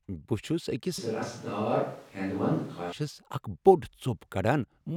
بہٕ چھس أکس رسدار ہٮ۪نٛدوٮ۪نٛد خاشس اکھ بوٚڑ ژوٚپ کڑان